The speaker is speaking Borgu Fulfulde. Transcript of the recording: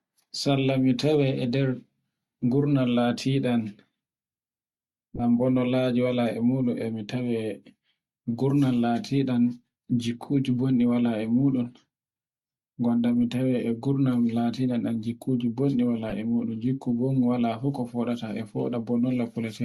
sarla mi tawe e nder gutnan latiɗan ɗan bonolajo wala e muɗum bano tawe gurnan latiɗan jikkuji bonɗe wala e muɗum. Gonda mi tawe e gurnan latinɗan ɗan jiffonde wale e jikkunɗe, wala ku ko foɗaata